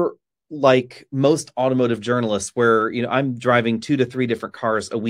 like most automotive journalists where you know i'm driving two to three different cars a week